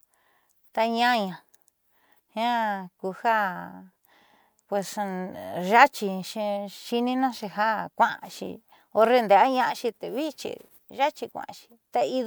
ta ñaña jiaa kuja xa'axi xi'ininaxi jaa kua'anxi horre nde'eaña'axi tee viichi ya'axi kua'axi ta ido